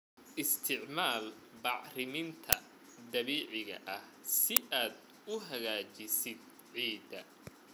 Isticmaal bacriminta dabiiciga ah si aad u hagaajisid ciidda.